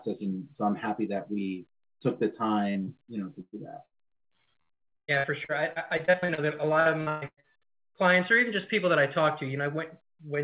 And so I'm happy that we took the time, you know, to do that. Yeah, for sure. I, I definitely know that a lot of my clients or even just people that I talk to, you know, when, when